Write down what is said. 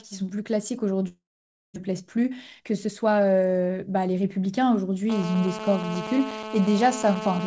qui sont plus classiques aujourd'hui, plaisent plus. Que ce soit euh, bah, les Républicains, aujourd'hui, ils ont des scores ridicules. Et déjà, ça, enfin, ridicule.